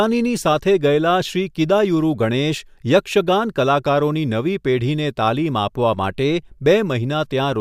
ચિત્તાનીની સાથે ગયેલા શ્રી કિદાયુરુ ગણેશ, યક્ષગાન કલાકારોની નવી પેઢીને તાલીમ આપવા માટે બે મહિના ત્યાં